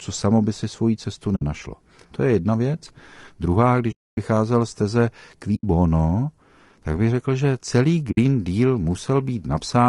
co samo by si svoji cestu nenašlo. To je jedna věc. Druhá, když vycházel z teze qui bono, tak bych řekl, že celý Green Deal musel být napsán